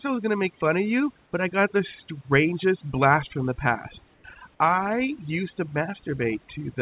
I was going to make fun of you, but I got the strangest blast from the past. I used to masturbate to